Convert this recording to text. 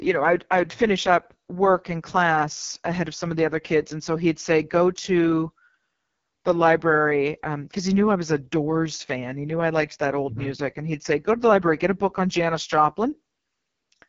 you know, I would, I would finish up work in class ahead of some of the other kids, and so he'd say, "Go to." the library because um, he knew I was a Doors fan. He knew I liked that old mm-hmm. music, and he'd say, "Go to the library, get a book on Janis Joplin,